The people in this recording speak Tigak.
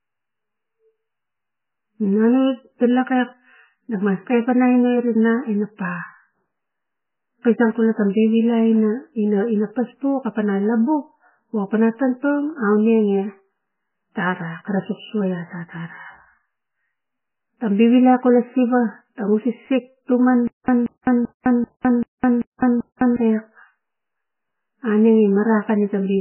nanu gi lakek nakmas kai a pan nainu ina nerik nai napa, kasang kula tang bivilai ina ina paskuk a pana labuko a pana tongtong aunenge tara kara suksuke kai ata tam bivilai kola siva a use sik tuman lakek aunenge marakani tang